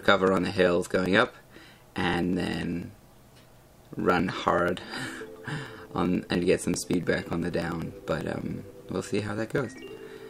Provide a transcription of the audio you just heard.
recover on the hills going up and then run hard on and get some speed back on the down. But um, we'll see how that goes.